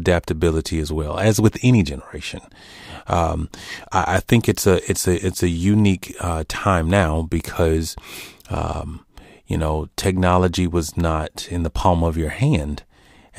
adaptability as well, as with any generation. Um, I, I, think it's a it's a it's a unique uh, time now because um, you know technology was not in the palm of your hand,